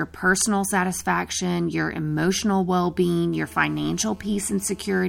personal satisfaction, your emotional well being, your financial peace and security?